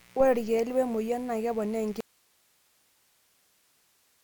Ore ilkeek wemoyian naa keponaa enkiminata